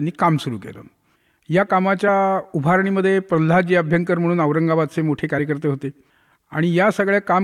त्यांनी काम सुरू केलं या कामाच्या उभारणीमध्ये प्रल्हादजी अभ्यंकर म्हणून औरंगाबादचे मोठे कार्यकर्ते होते आणि या सगळ्या काम